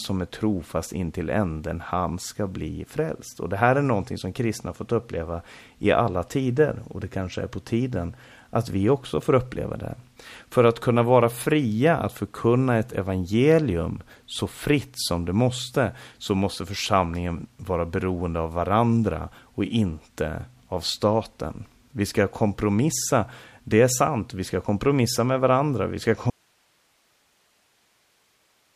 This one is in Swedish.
som är trofast in till änden, han ska bli frälst. Och det här är någonting som kristna fått uppleva i alla tider. Och det kanske är på tiden att vi också får uppleva det. För att kunna vara fria att förkunna ett evangelium så fritt som det måste, så måste församlingen vara beroende av varandra och inte av staten. Vi ska kompromissa. Det är sant, vi ska kompromissa med varandra, vi ska